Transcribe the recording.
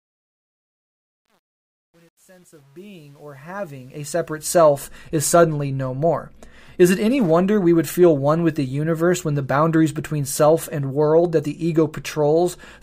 can feel like to a mind when its sense of being or having a separate self is suddenly no more. Is it any wonder we would feel one with the universe when the boundaries between self and world that the ego patrols